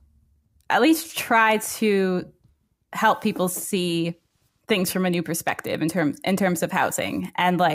at least try to help people see things from a new perspective in terms in terms of housing and like